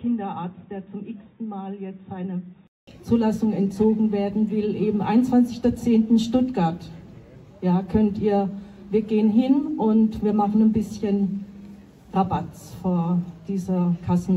Kinderarzt, der zum x-ten Mal jetzt seine Zulassung entzogen werden will, eben 21.10. Stuttgart. Ja, könnt ihr, wir gehen hin und wir machen ein bisschen Rabatz vor dieser